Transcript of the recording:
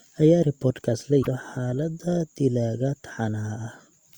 ciyaari podcast la xaaladda dilaaga taxanaha ah